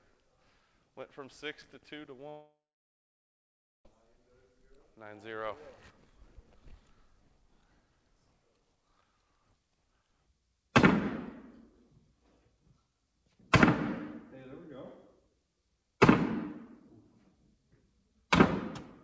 Went from six to two to one. Nine zero.